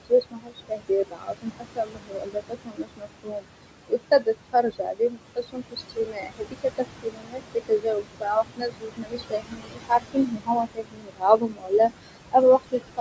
مجاش مهوش فهياد يعظم أصلا لغتهم مش مفهوم وأنت تفرج عليهم وتحسهم في إجتماع هاديكا تحكي منو حداكا جاوب تاوح وحنا الجوز ماناش فاهمين مش عارفين هل هما فاهمين بعظهم ولا الوقت اللي